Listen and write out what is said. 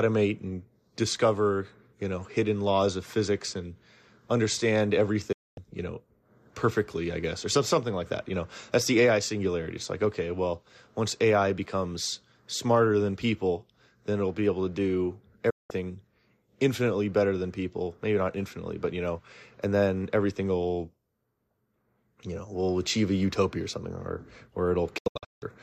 automate and discover, you know, hidden laws of physics and understand everything, you know, perfectly, I guess, or something like that. You know, that's the AI singularity. It's like, okay, well, once AI becomes smarter than people, then it'll be able to do everything infinitely better than people. Maybe not infinitely, but you know, and then everything will you know, we'll achieve a utopia or something, or or it'll kill us, or